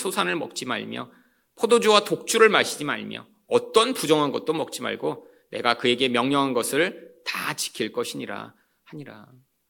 소산을 먹지 말며 포도주와 독주를 마시지 말며 어떤 부정한 것도 먹지 말고 내가 그에게 명령한 것을 다 지킬 것이니라 하니라.